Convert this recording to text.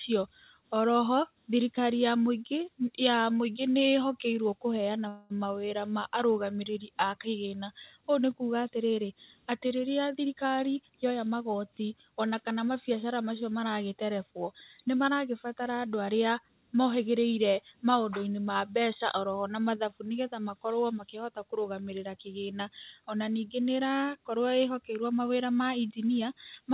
icio, oroho thirikari ya mwĩingĩ ya mwĩingĩ nĩĩhokerwo kũheana mawĩra ma arũgamĩrĩri akĩgĩna, ũũ nĩ kuga atĩrĩrĩ, atĩ rĩrĩa thirikari yoya magoti, onakana mabiacara macio maragĩterebwo, nĩ maragĩbatara andũ arĩa mohĩgĩrĩire maũndũ-inĩ ma mbeca oroho na mathabu, nĩgetha makorwo makĩhota kũrũgamĩrĩra kĩgĩna, ona nĩngĩ nĩ ĩrakorwo ĩhokeirwo mawĩra ma injinia,